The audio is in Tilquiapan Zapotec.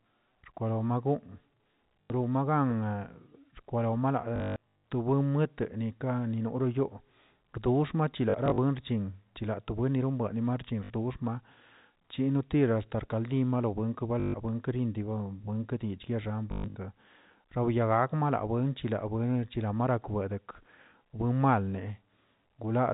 xkwalon ma goonꞌ wromaganə, xkwaron magaə tu buen metani kani noro yoo bdox machilara buenxchin chilatobueniron marchin xdoo xma yenotira estar limalobuenkə buen keridigon, buen kedichixanka, yabiagak malabuenchi la buenech amarakwedek buen malne gola